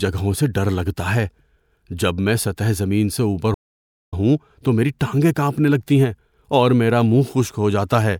جگہوں سے ڈر لگتا ہے۔ جب میں سطح زمین سے اوپر ہوں تو میری ٹانگیں کانپنے لگتی ہیں اور میرا منہ خشک ہو جاتا ہے۔